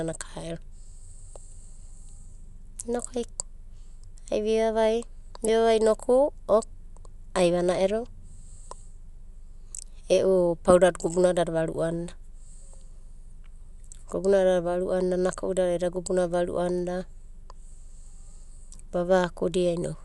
ka, inoku ai vivavai noku ai vana'edo e'u paurada gubuna dada varu'anda. Gabunada va ru'anda, naku'uda eda gubunada vava akudia inoku